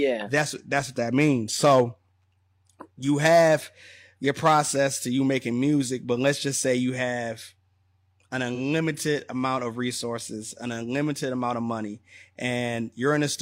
yeah, that's that's what that means. So you have your process to you making music, but let's just say you have an unlimited amount of resources, an unlimited amount of money, and you're in a